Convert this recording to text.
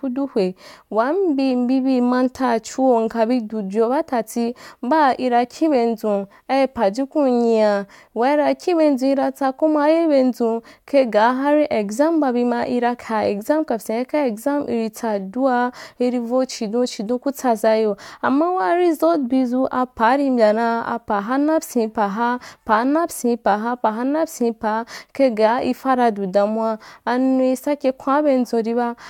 kudu hwe, wambi ndibi manta chuho nka bu du jo baa tati baa ina kin ben zun, ai pajukun nyia wa ira kin ben zun iratsa ko maye ibea zuu kai gaa hari exam ma bi ma ira ka exam kapyin’a ika exam iritsa dua, irí vo chidon – chidon kutsazaiyo amma waa result bi zu paa rimbya dan apgha napyía paha pahe napyia paha – paha napyin paha kai gaa ifara du damuwa, anui sake kwanbeh zun riba.